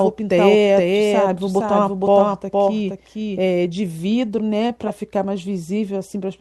vou pintar o teto, sabe? Vou botar uma porta aqui eh, de vidro, né? Pra ficar mais visível, assim, para as